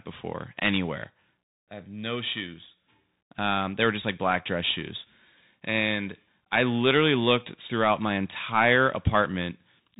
before anywhere. I have no shoes. Um, they were just like black dress shoes. And I literally looked throughout my entire apartment